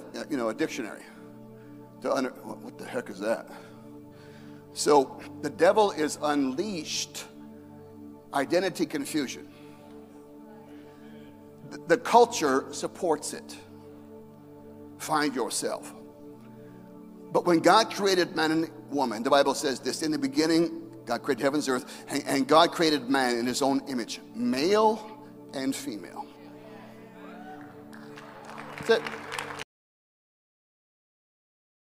you know a dictionary to under. What the heck is that? So the devil is unleashed identity confusion. The, the culture supports it. Find yourself. But when God created man and woman, the Bible says this in the beginning, God created heavens and earth, and, God created man in his own image, male and female. That's it.